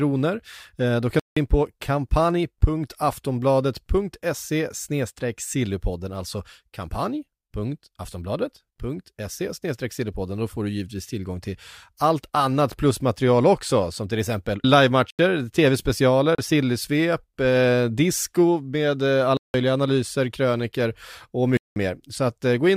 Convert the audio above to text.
kronor. Eh, då kan in på kampanj.aftonbladet.se sillypodden, alltså kampanj.aftonbladet patreon.se sillepodden. Då får du givetvis tillgång till allt annat plus material också, som till exempel livematcher, tv-specialer, sillysvep, eh, disco med eh, alla möjliga analyser, kröniker och mycket mer. Så att eh, gå in